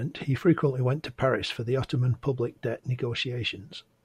he frequently went to Paris for the Ottoman public debt negotiations.